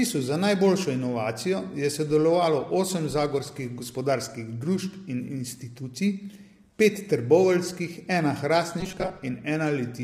za najboljšo inovacijo je sodelovalo osem zagorskih gospodarskih družb in institucij, pet trboveljskih, ena hrastniška in ena